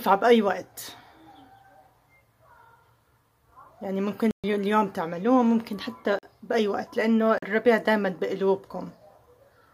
بأي وقت يعني ممكن اليوم تعملوه ممكن حتى بأي وقت لأنه الربيع دايما بقلوبكم